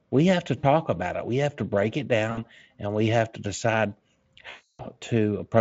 we have to talk about it. We have to break it down and we have to decide how to approach